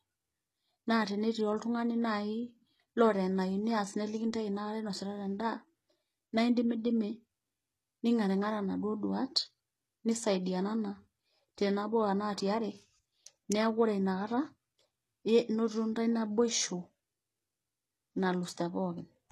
naa tenetii oltung'ani naaji oota eneyiu niaas neliki intae eena kaata inositata en'daa, naa idimidimi ning'aring'ara inaduo duaat, nisaidianana tenabo enaa tiaare, niaku oore iina kata inotito iintae naboisho nalus te pooki.